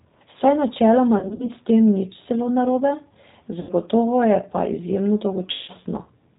Saj načeloma ni s tem nič zelo narobe, zagotovo je pa izjemno dolgočasno.